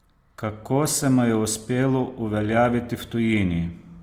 Kako se mu je uspelo uveljaviti v tujini?